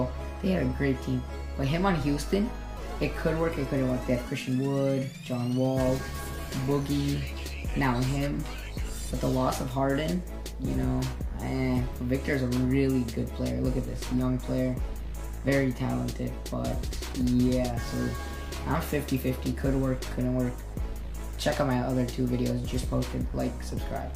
They had a great team. But him on Houston, it could work, it couldn't work. They have Christian Wood, John Wall, Boogie, now him. But the loss of Harden, you know, Victor's a really good player. Look at this young player, very talented. But yeah, so I'm 50 50. Could work, couldn't work. Check out my other two videos just posted. Like, subscribe,